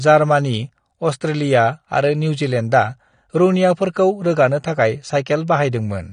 Germany, Australia आरो निउजिलेन्दआ रौनियाफोरखौ रोगानो थाखाय सायखेल बाहायदोंमोन।"